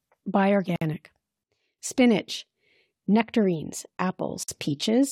buy organic. Spinach, nectarines, apples, peaches,